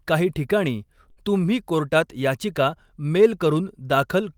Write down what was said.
काही ठिकाणी, तुम्ही कोर्टात याचिका मेल करून दाखल